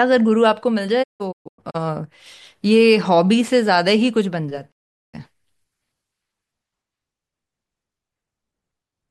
अगर गुरु आपको मिल जाए तो अ, ये हॉबी से ज्यादा ही कुछ बन जाती